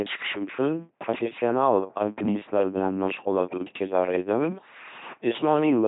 chiqish uchun professional alpinistlar bilan mashg'ulot o'tkazar edim. Jismoniy